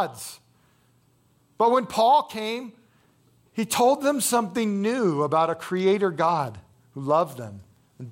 gods. But when Paul came, he told them something new about a creator God who loved them and